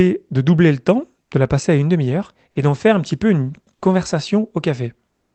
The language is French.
de doubler le temps, de la passer à une demi-heure, et d'en faire un petit peu une conversation au café.